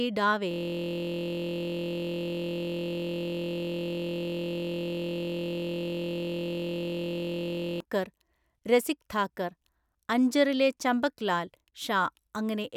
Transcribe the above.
ഡാവെ, ഥാക്കര്, രസിക് ഥാക്കര്, അന്ജറിലെ ചമ്പക് ലാല് ഷാ അങ്ങിനെ